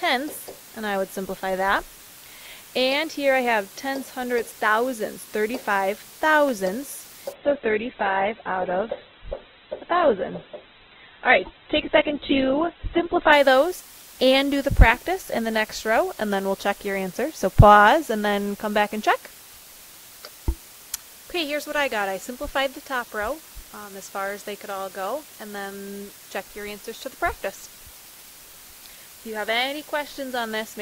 tenths, and I would simplify that. And here I have tens, hundreds, thousands, 35 thousandths. So 35 out of a 1,000. All right, take a second to simplify those and do the practice in the next row, and then we'll check your answer. So pause and then come back and check. Okay, here's what I got. I simplified the top row um, as far as they could all go, and then check your answers to the practice. If you have any questions on this,